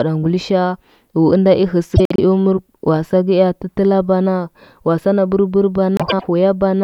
ngulishaa ya ɚnda i hɚ sɚkɚ ea eo mɚr wasa kɚea, tɚtɚl bana, wasa na bɚrbɚr bana, huya bana,